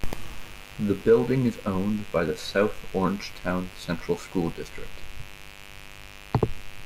The building is owned by the South Orangetown Central School District.